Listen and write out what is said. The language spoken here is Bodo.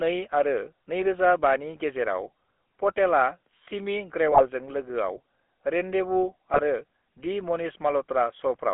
आरो 2005 नि गेजेराव, पटेला सिमी ग्रेवालजों लोगोआव रेंन्डेवू आरो दि मनीष मल्हत्रा शफ्राव